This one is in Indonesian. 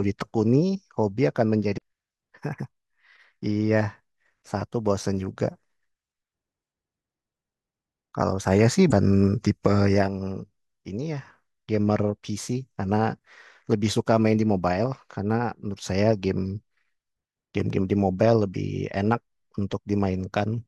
ditekuni, hobi akan menjadi Iya, satu bosen juga. Kalau saya sih bukan tipe yang ini ya, gamer PC karena lebih suka main di mobile karena menurut saya game game-game di mobile lebih enak untuk dimainkan